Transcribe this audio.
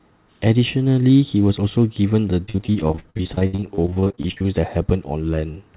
additionally he was also given the duty of presiding over issues that happen on land